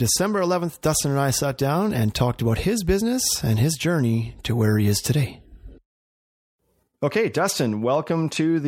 December 11th, Dustin and I sat down and talked about his business and his journey to where he is today. Okay, Dustin, welcome to